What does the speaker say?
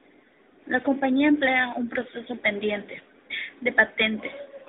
La compañía emplea un proceso pendiente de patente